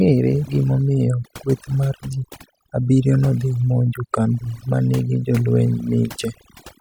ong'ere gimomiyo kweth mar ji abirio nodhi monjo kambi manigi jolweny miche.